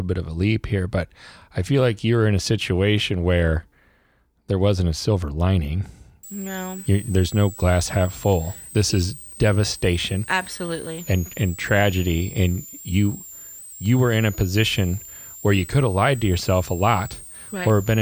bit of a leap here, but I feel like you were in a situation where there wasn't a silver lining. No. You, there's no glass half full. This is devastation. Absolutely. And and tragedy and you you were in a position where you could have lied to yourself a lot right. or been